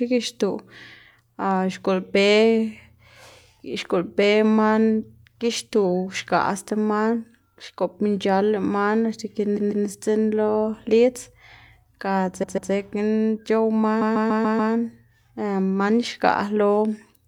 xigixtuꞌ a xgolbe xgolbe man gixtu xkaꞌ sti man, xgob nc̲h̲ala man axta kë un sdzinn lo lidz, ga dzekna c̲h̲ow man man xgaꞌ lo